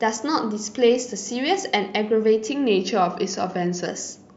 does not displace the serious and aggravating nature of his offences